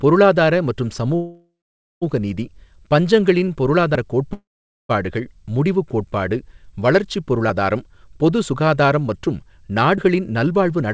பொருளாதார மற்றும் சமூக நீதி, பஞ்சங்களின் பொருளாதார கோட்பாடுகள், முடிவு கோட்பாடு, வளர்ச்சிப் பொருளாதாரம், பொது சுகாதாரம் மற்றும் நாடுகளின் நல்வாழ்வு